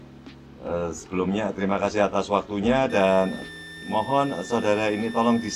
sebelumnya terima kasih atas waktunya dan mohon saudara ini tolong di